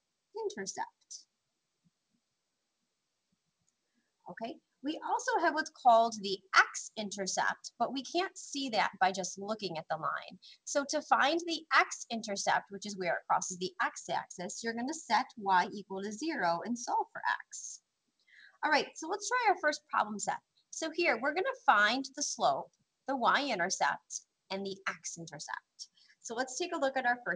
y-intercept. Okay, we also have what's called the x-intercept, but we can't see that by just looking at the line. So to find the x-intercept, which is where it crosses the x-axis, you're going to set y equal to 0 and solve for x. All right, so let's try our first problem set. So here, we're going to find the slope, the y-intercept, and the x-intercept. So let's take a look at our first